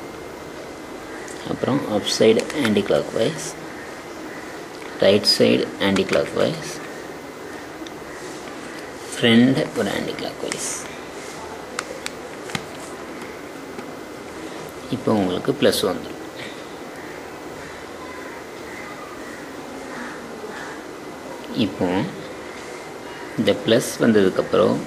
அப்புறம் up side anti wise right side anti wise front ஒரு anti wise இப்போ உங்களுக்கு ப்ளஸ் வந்துடும் இப்போது இந்த ப்ளஸ் வந்ததுக்கப்புறம்